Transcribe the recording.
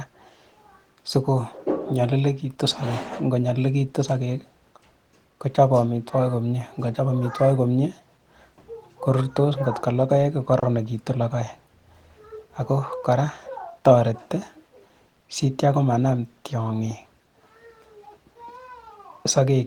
sikonyolilekitu sokek ngonyolilekitu sokek kochope amitwokiki komie ngochop amitwokiki komie korurtos ngot ko logoek kokororonekitu logoek, ako kora toreti sitia komanam tiong'ik sokekwak